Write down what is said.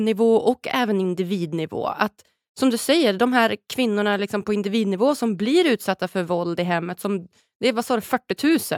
gruppnivå och även individnivå. Att, som du säger, de här kvinnorna liksom på individnivå som blir utsatta för våld i hemmet, som, det är vad sa du, 40